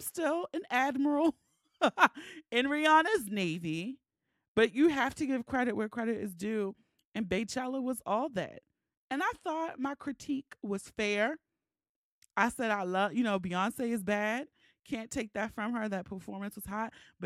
still an admiral in Rihanna's Navy, but you have to give credit where credit is due. And Beychella was all that. And I thought my critique was fair I said I love, you know, Beyonce is bad. Can't take that from her. That performance was hot, but